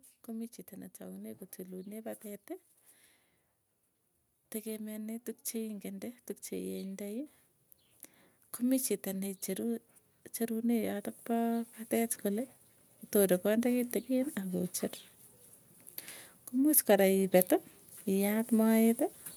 komii chito netaunee kotilunee pateti tegemeane tukcheingende tukcheiengdai komii chito necheru cherune yotok poo patet kole kotoree kondas kitikin akocher komuuch ipeti iyat maet